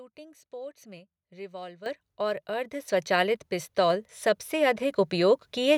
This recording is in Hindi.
शूटिंग स्पोर्ट्स में, रिवाल्वर और अर्ध स्वचालित पिस्तौल सबसे अधिक उपयोग किए